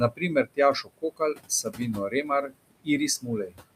Na primer Tjašo Kokalj, Sabino Remar, Iris Mulej...